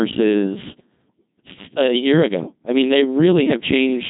versus a year ago. I mean, they really have changed